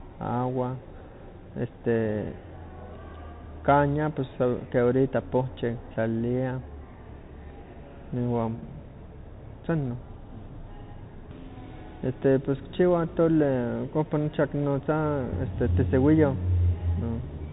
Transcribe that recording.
agua este, kaña pos ke ahorita pohche kitlaliliah, iwan san inon. Este pos kichiwa atole oma nocha kinotza este tisiwiyoh, no,